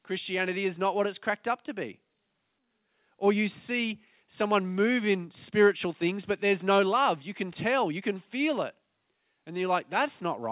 Christianity is not what it's cracked up to be. Or you see someone move in spiritual things, but there's no love. You can tell, you can feel it. And you're like, that's not